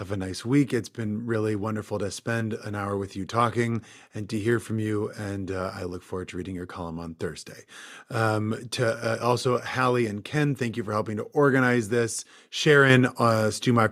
have a nice week. It's been really wonderful to spend an hour with you talking and to hear from you. And uh, I look forward to reading your column on Thursday. Um, to uh, also Hallie and Ken, thank you for helping to organize this. Sharon uh, Stumacher